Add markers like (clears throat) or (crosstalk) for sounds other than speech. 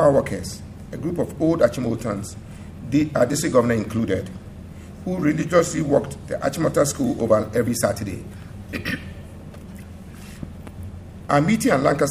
workers, a group of old Achimotans, the uh, district governor included, who religiously walked the Achimota school over every Saturday. (clears throat) Our meeting at Lancaster